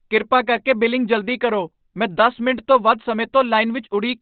ਕਿਰਪਾ ਕਰਕੇ ਬਿਲਿੰਗ ਜਲਦੀ ਕਰੋ! ਮੈਂ ਦਸ ਮਿੰਟ ਤੋਂ ਵੱਧ ਸਮੇਂ ਤੋਂ ਲਾਈਨ ਵਿੱਚ ਉਡੀਕ